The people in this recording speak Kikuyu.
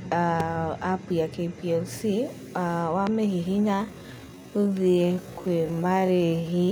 App ya KPLC, wamĩhihinya ũthiĩ kwĩmarĩhi,